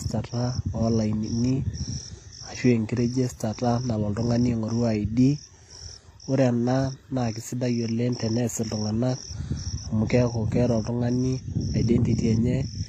oo lainini ,ashu ene ID , naa kisidai oleng' tenes iltung'anak amu keeku keeta oltung'ani identity enye